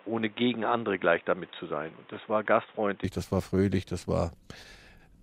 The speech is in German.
ohne gegen andere gleich damit zu sein. Und das war gastfreundlich, das war fröhlich, das war,